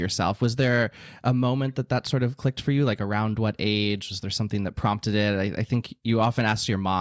yourself. Was there a moment that that sort of clicked for you? Like around what age? Was there something that prompted it? I, I think you often asked your mom